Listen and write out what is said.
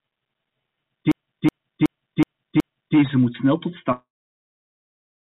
Deze moet snel tot stand